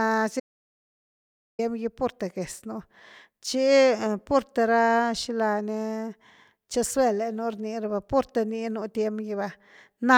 nazi tiem gi purte géz nú chi purte ra xilani ncha zuel’e nú rniraba purte ní nú tiem gy va, na